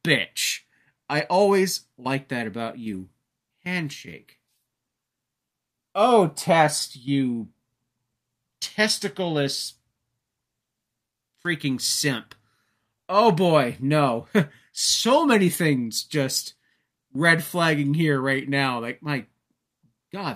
bitch. I always like that about you. Handshake. Oh, test, you testicleless freaking simp. Oh boy, no. so many things just red flagging here right now. Like, my God,